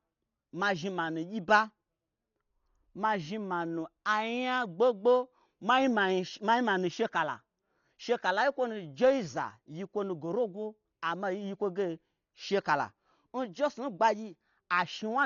ma zhni manu gyiba. ma zhni manu anya gbogbo manyi manyi ma zhni manu shekala. shekala yi n kwonu jeiza yikwo nu ge rogo. amma oyi yiyi kwoge shekala. N jesnu n gbagyi ashnwuwna